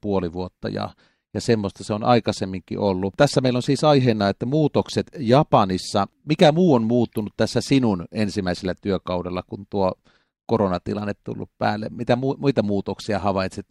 puoli vuotta ja, ja semmoista se on aikaisemminkin ollut. Tässä meillä on siis aiheena, että muutokset Japanissa. Mikä muu on muuttunut tässä sinun ensimmäisellä työkaudella, kun tuo koronatilanne tullut päälle? Mitä mu- muita muutoksia havaitset